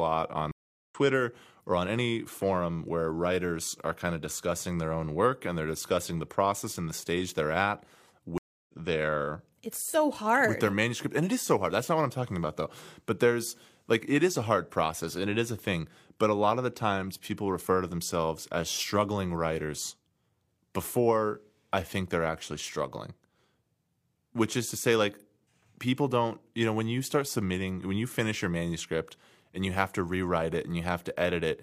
lot on Twitter or on any forum where writers are kind of discussing their own work and they're discussing the process and the stage they're at their it's so hard with their manuscript and it is so hard that's not what i'm talking about though but there's like it is a hard process and it is a thing but a lot of the times people refer to themselves as struggling writers before i think they're actually struggling which is to say like people don't you know when you start submitting when you finish your manuscript and you have to rewrite it and you have to edit it